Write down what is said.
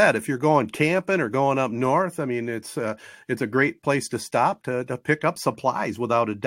if you're going camping or going up north, I mean, it's uh, it's a great place to stop to to pick up supplies without a